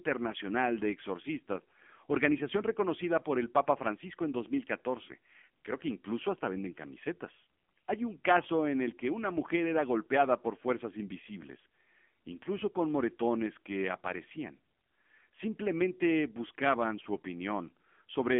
Internacional de Exorcistas, organización reconocida por el Papa Francisco en 2014. Creo que incluso hasta venden camisetas. Hay un caso en el que una mujer era golpeada por fuerzas invisibles, incluso con moretones que aparecían simplemente buscaban su opinión sobre